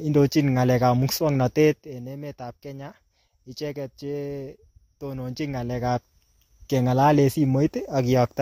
indochin ngalekab muswoknatet en emetab Kenya. Icheget che tononjin ngalek ab kengalal en simoit ak kiyokto